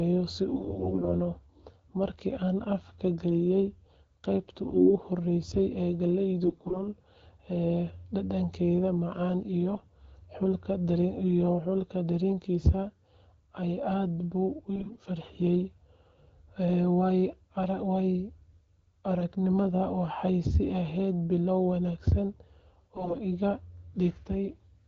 dhammeeyo si uu u cuno. Markii aan afka galiyay qaybtii ugu horreysay ee galleyda kulul, dhadhankeeda macaan iyo kulka dareenkiisa aad buu ii farxiyay. Waaya-aragnimadaasi waxay ii ahayd bilow wanaagsan oo iga dhigtay